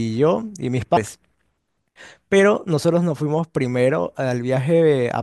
yo y mis padres. Pero nosotros nos fuimos primero al viaje eh,